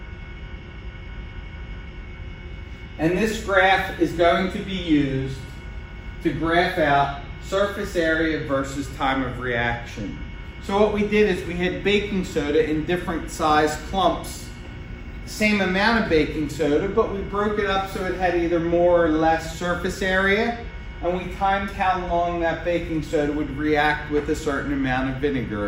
And this graph is going to be used to graph out surface area versus time of reaction. So what we did is we had baking soda in different size clumps, same amount of baking soda, but we broke it up so it had either more or less surface area and we timed how long that baking soda would react with a certain amount of vinegar